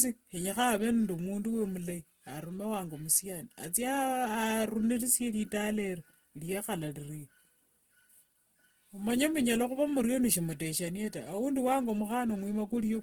kenyekha ave nende mundu womulai arume wangamisiani. Thie arundisie litala elio liekhala lirie. Mumanye mbu munyala khuva murio nisimuteshiana ta, aundi wavumukhana mwima kulio